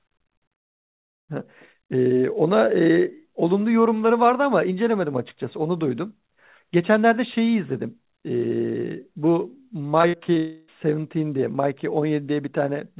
Ha, e, ona e, olumlu yorumları vardı ama incelemedim açıkçası. Onu duydum. Geçenlerde şeyi izledim. E, bu Mikey 17 diye, Mikey 17 diye bir tane